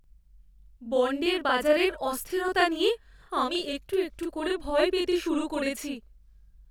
বণ্ডের বাজারের অস্থিরতা নিয়ে আমি একটু একটু করে ভয় পেতে শুরু করেছি।